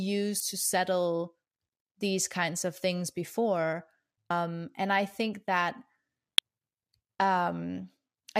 used to settle these kinds of things before. Um, and I think that, um, I